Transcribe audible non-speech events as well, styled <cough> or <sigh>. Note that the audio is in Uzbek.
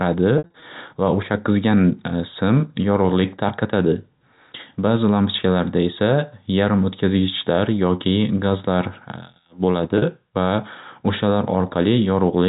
qizdiradi va o'sha <hesitation> qizigan sim yorug'lik tarqatadi. Ba'zi lampichkalarda esa yarim o'tkazgichlar yoki gazlar <hesitation> bo'ladi va o'shalar orqali yorug'lik